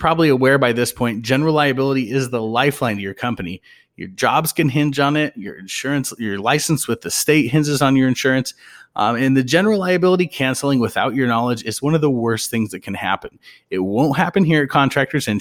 probably aware by this point, general liability is the lifeline to your company. Your jobs can hinge on it. Your insurance, your license with the state hinges on your insurance. Um, and the general liability canceling without your knowledge is one of the worst things that can happen. It won't happen here at Contractors